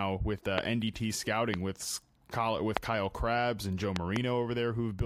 now with uh, ndt scouting with Kyle, with Kyle Crabbs and Joe Marino over there who's